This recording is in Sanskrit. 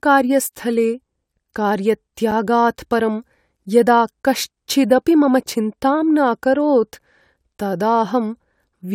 कार्यस्थले कार्यत्यागात् परं यदा कश्चिदपि मम चिन्तां न अकरोत् तदाहं